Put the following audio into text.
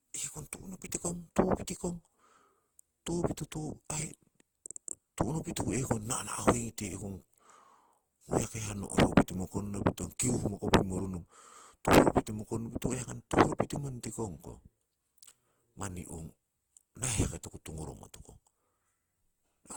ehkong tu'nupitikong tupitikong, tupito tu aii tu'nupitiku ehkng na'na'hoingite ehkong, ho yaki hiya no'heupitimo konnopiton, kiuhmo kopimmo rono tuhrupitimo konnopitimo rono, ho yaki tuhrupitimo nutikongko, manni ong naiheko toku tungoromo tukong,